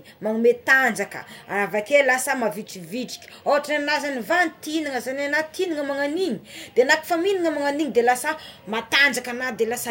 manome tanjaka avakeo lasa mavitribitrika ôhatra anah zagny va- ti-hignagna zany na ti-hignagna magnagn'igny de la kôfa mignana magnan'igny de lasa mantanjaka ana de lasa